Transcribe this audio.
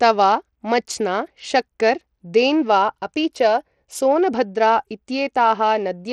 तवा, मच्ना, शक्कर्, देन्वा अपि च सोनभद्रा इत्येताः नद्यः